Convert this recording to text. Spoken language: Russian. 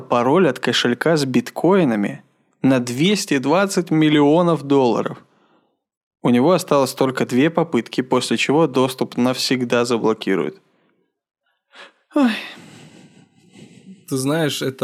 пароль от кошелька с биткоинами на 220 миллионов долларов. У него осталось только две попытки, после чего доступ навсегда заблокируют. Ой, ты знаешь,